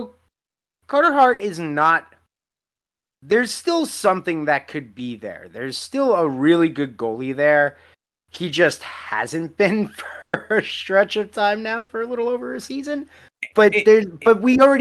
Carter Hart is not. There's still something that could be there. There's still a really good goalie there he just hasn't been for a stretch of time now for a little over a season. But there, but we already